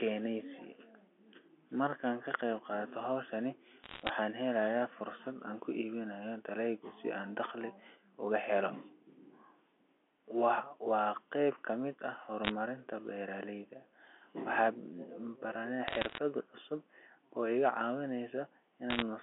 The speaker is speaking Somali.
keeneysaa: Markaan ka qeyb qaato hawshan, waxaan helaa fursad aan ku iibiyo dalagga si aan dakhliga uga helo. Waa qayb ka mid ah horumarinta beeralayda: Waxaan baranayaa xirfado cusub oo iga caawinaya inaan